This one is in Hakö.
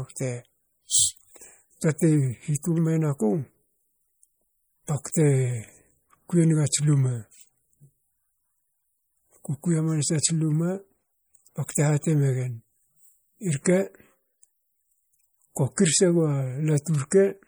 Pota te hitul miyen aku bakte kui enga bakte kui enga luma bakte hati megen irke ko kirse gua latu rke